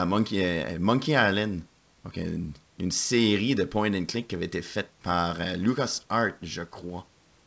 Monkey, Island. une, série de point and click qui avait été faite par Lucas LucasArts, je crois.